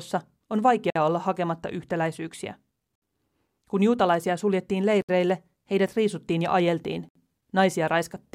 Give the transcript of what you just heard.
on vaikea olla hakematta yhtäläisyyksiä. Kun juutalaisia suljettiin leireille, heidät riisuttiin ja ajeltiin, naisia raiskattiin.